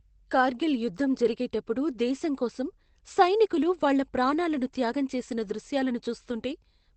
కార్గిల్ యుద్ధ జరిగేటప్పుడు దేశం కోసం సైనికులు వాళ్ళ ప్రాణాలను త్యాగం చేసిన దృశ్యాలను చూస్తుంటే